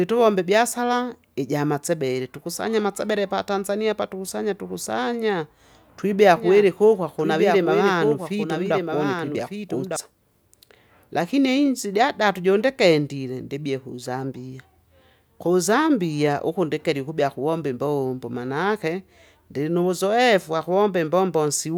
pulituvombe ibiasaara ijamasebele tukusanye amasebele pa Tanzania apa tukusanye tukusanya, twibea kuwiri kukwa kunavilima avanu fita umda kuone twidia kukuta. Lakini inzi idyadatu jondekendile ndibie kuzambia kuzambia! ukundekelye ukubya kuwomba imbombo, maanake! ndilinuwuzoefu wakuvomba imbombo